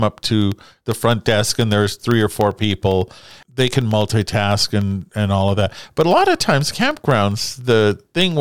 up to the front desk and there's three or four people. They can multitask and, and all of that. But a lot of times, campgrounds, the thing